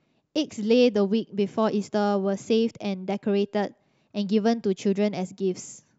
eggs laid the week before Easter were saved and decorated and given to children as gifts